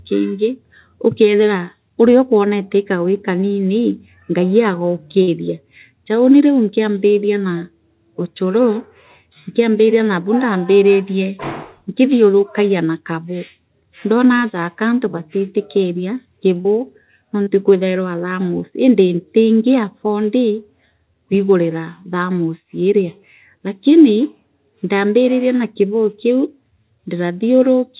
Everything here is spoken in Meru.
kingi ukethira uriokwonete ii kagugi kanini ngai aagokiria jaauri riu nkiontiria na uchuru nkimbiria nabuu ndaambiririne kuthiutukaagia na kabuyu ndoora jaka antu baatitikiria kibuy kiu ndirathunikia